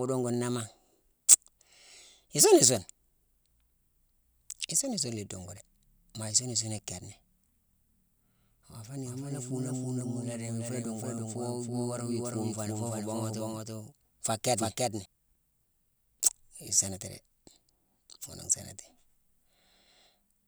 dhungu né ma, isune isune. Isune isune na idungu dé. Maa isune isune i kédeni. Maa foo niirma la fuuni an munduma la dini fu la dungu foo bhii worama ikunfo ni foo fu buughatu, faa kédeni, isinati dé. Fune nsinati.